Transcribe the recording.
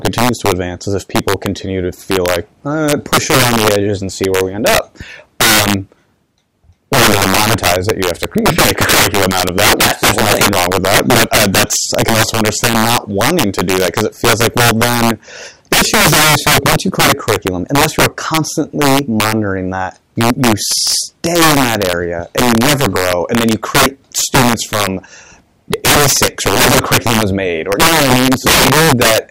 continues to advance is if people continue to feel like uh, push around the edges and see where we end up. Um, in order to monetize it, you have to make a curriculum out of that, which that's there's the nothing thing. wrong with that. But uh, that's I can also understand not wanting to do that because it feels like well then. The issue is I always feel like once you create a curriculum, unless you are constantly monitoring that, you you stay in that area and you never grow, and then you create students from 86 or whenever the curriculum was made or you know what i mean so right. you need that